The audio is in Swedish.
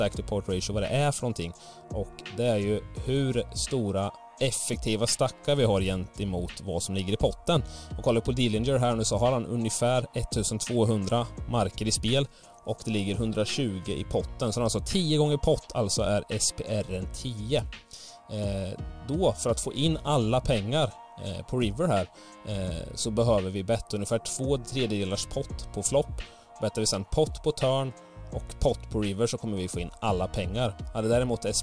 stack to port ratio, vad det är för någonting. Och det är ju hur stora effektiva stackar vi har gentemot vad som ligger i potten. Och kollar på Dillinger här nu så har han ungefär 1200 marker i spel och det ligger 120 i potten. Så alltså 10 gånger pott alltså är SPRN 10. Eh, då, för att få in alla pengar eh, på River här, eh, så behöver vi betta ungefär 2 tredjedelars pott på flopp. Bettar vi sedan pott på törn och pott på river så kommer vi få in alla pengar. Hade däremot